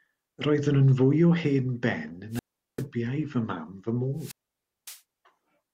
Yr oeddwn yn fwy o hen ben tybiai fy mam fy mod.